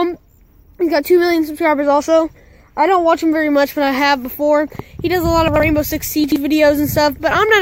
One, he's got 2 million subscribers also. I don't watch him very much, but I have before. He does a lot of Rainbow Six Siege videos and stuff, but I'm not